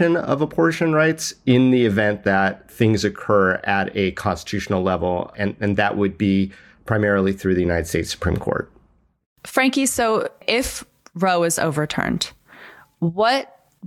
of abortion rights in the event that things occur at a constitutional level, and, and that would be primarily through the United States Supreme Court. Frankie, so if Roe is overturned, what